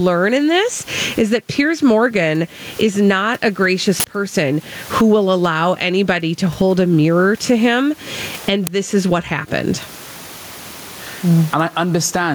learn in this is that Piers Morgan is not a gracious person who will allow anybody to hold a mirror to him. And this is what happened. And I understand